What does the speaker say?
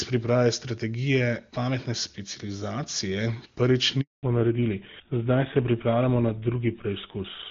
priprave strategije pametne specializacije prvič nismo naredili, zdaj se pripravljamo na drugi preizkus.